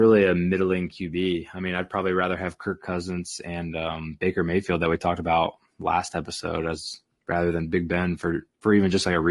really a middling QB. I mean, I'd probably rather have Kirk Cousins and um, Baker Mayfield that we talked about last episode as rather than Big Ben for for even just like a